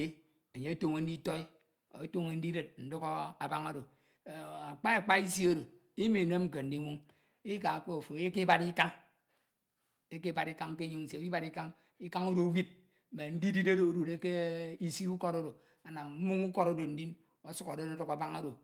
enye ofoño nditoi, otono ndidid nduk abañ oro, enh akpa akpa isi oro Iminemke ndin woñ, Ika ko afo ekebara Ikañ, ekebara Ikañ ke enyoñ nsie, Ikañ oro ewid mme ndidin oro odude k’isi ukọd oro anam mmoñ ukọd oro õsukhọnede ọduk abañ oro